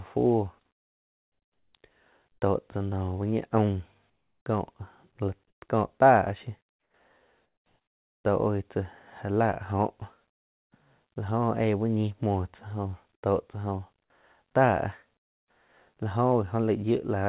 fuu tóh tzá noh uh ñi aum kóh táh shiuh tó gi tzáh ja láh joh la joh éh úh ñi muoh tzá joh tó cha joh táh la go ji oh laig yiuh la